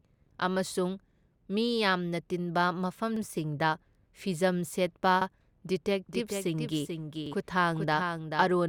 ꯑꯃꯁꯨꯡ ꯃꯤ ꯌꯥꯝꯅ ꯇꯤꯟꯕ ꯃꯐꯝꯁꯤꯡꯗ ꯐꯤꯖꯝ ꯁꯦꯠꯄ ꯗꯤꯇꯦꯛꯇꯤꯚꯁꯤꯡꯒꯤ ꯈꯨꯠꯊꯥꯡꯗ ꯑꯔꯣꯟꯕ